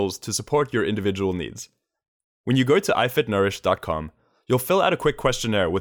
to support your individual needs. When you go to ifitnourish.com, you'll fill out a quick questionnaire with